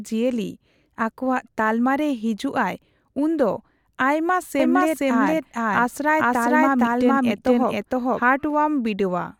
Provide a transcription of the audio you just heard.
ᱡᱤᱭᱟᱹᱞᱤ ᱟᱠᱚᱣᱟᱜ ᱛᱟᱞᱢᱟᱨᱮ ᱦᱤᱡᱩᱜᱼᱟᱭ ᱩᱱᱫᱚ ᱟᱹᱭᱢᱟ ᱥᱮᱢᱞᱮᱫ ᱟᱨ ᱟᱥᱨᱟᱭ ᱛᱟᱞᱢᱟ ᱢᱤᱫᱴᱟᱝ ᱮᱛᱚᱦᱚᱵ ᱦᱟᱨᱴᱳᱣᱟᱨᱢ ᱵᱤᱰᱟᱹᱣᱟ ᱾